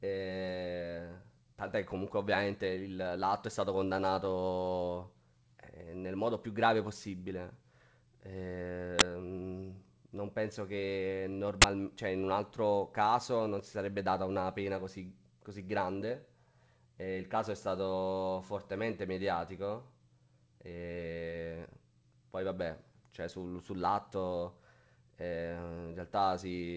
Eh, tant'è che comunque, ovviamente, il- l'atto è stato condannato eh, nel modo più grave possibile. Ehm, non penso che normal- cioè, in un altro caso non si sarebbe data una pena così così grande. E il caso è stato fortemente mediatico. E poi vabbè, cioè sul- sull'atto eh, in realtà si,